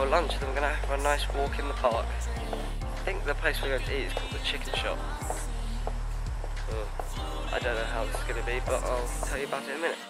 lunch and then we're going to have a nice walk in the park. I think the place we're going to eat is called the Chicken Shop. Uh, I don't know how this is going to be but I'll tell you about it in a minute.